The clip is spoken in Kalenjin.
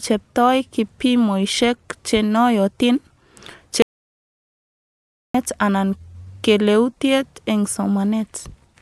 kobchetoi kipimoishek chenoyotin, cheu anan keleutiet eng somanet